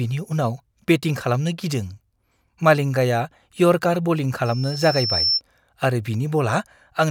बिनि उनाव बेटिं खालामनो गिदों। मालिंगाया यर्कार बलिं खालामनो जागायबाय आरो बिनि बलआ